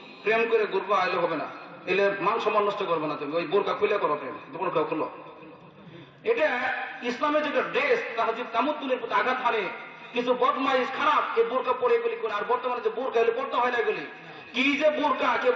প্রেম করে ঘুরবা এলে হবে না এলে মান সম্মান নষ্ট করবে না তুমি ওই বোরকা খুলে করো প্রেম তোমার কেউ খুলো এটা ইসলামের যেটা ড্রেস তাহাজিব তামুদ্দুলের প্রতি আঘাত হারে কিছু বদমাইশ খারাপ এ বোরকা পরে এগুলি করে আর বর্তমানে যে বোরকা এলে পড়তে হয় না এগুলি কি যে বোরকা কে